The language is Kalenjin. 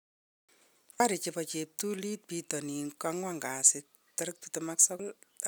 Habari chebo cheptulit bitonin koangwan kasi